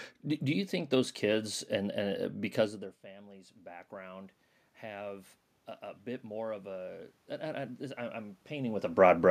Do you think those kids, and, and uh, because of their family's background, have a, a bit more of a? am painting with a broad